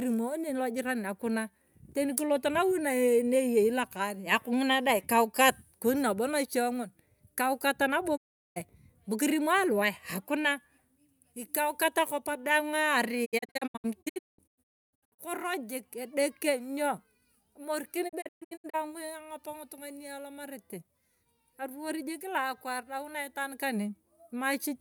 kirimoi nen lojiranin akun. teni kilot nawui nee neyei lokas akung'inaa dai ikaukat ikoni nabo nachie ng'un ikaukat nabo dai bu kirimo aluwai akuna. ikaukat akop daanga aaa ariyet emama teni akoro jik. edeke ny'o emorikin ibere ng'ine daang ang'op ng'utunga nyotomarete aruwai jik kilaakwaar edauna itwaan kanen machich